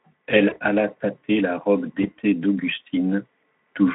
Elle alla tâter la robe d’été d’Augustine, toujours